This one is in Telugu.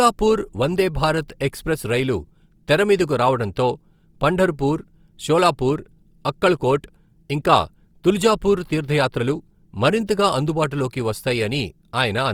షోలాపుర్ వందే భారత్ ఎక్స్ప్రెస్ రైలు తెర మీదకు రావడంతో పంఢర్ పుర్, షోలాపుర్, అక్కల్ కోట్, ఇంకా తులజాపుర్ తీర్థయాత్రలు మరింతగా అందుబాటులోకి వస్తాయి అని ఆయన